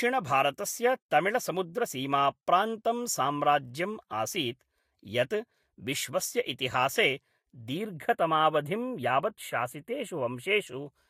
दक्षिणभारतस्य तमिळ्समुद्रसीमाप्रान्तं साम्राज्यम् आसीत्, यत् विश्वस्य इतिहासे दीर्घतमावधिं यावत् शासितेषु वंशेषु